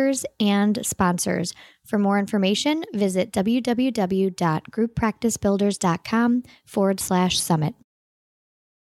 and sponsors. For more information, visit www.grouppracticebuilders.com forward slash summit.